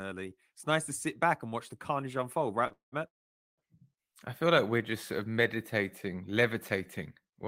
early. It's nice to sit back and watch the carnage unfold, right, Matt? I feel like we're just sort of meditating, levitating while